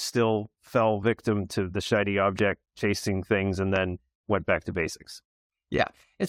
still fell victim to the shiny object chasing things and then went back to basics. Yeah. It's